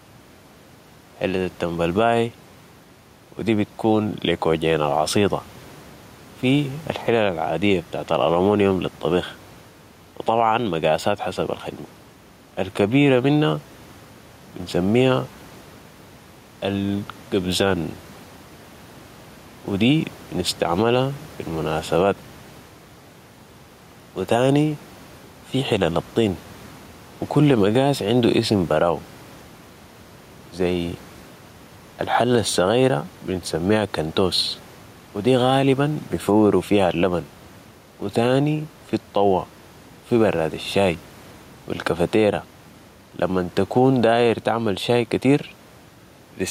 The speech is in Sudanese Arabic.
حلة التمبل باي و دي بتكون لي كوجين العصيدة و في الحلل العادية بتاعة الالمونيم للطبيخ و طبعا مقاسات حسب الخدمة ، الكبير منها بنسميها القبزان و دي بنستعملها في المناسبات و تاني في حلل الطين و كل مقاس عنده اسم براه ذي الحلة الصغيرة بنسميها الكنتوس و دي غالباً بيفوروا فيها اللبن و تاني في الطوة و في براد الشاي و الكفتيرة لمن تكون داير تعمل شاي كتير